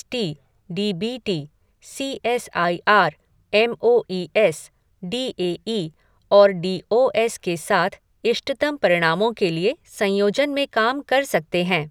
T, D B T, C S I R, M O E S, D A E और D O S के साथ इष्टतम परिणामों के लिए संयोजन में काम कर सकते हैं।